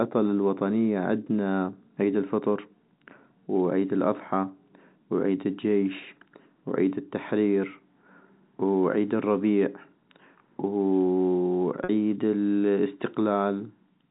العطل الوطنية عدنا ، عيد الفطرو عيد الاضحى وعيد الجيش وعيد التحرير وعيد الربيع وعيد الاستقلال